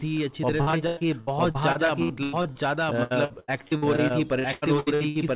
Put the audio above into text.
थी अच्छी तरह से और बाहर जाके बहुत ज़्यादा मतलब एक्टिव हो रही थी परेशान हो रही थी किसी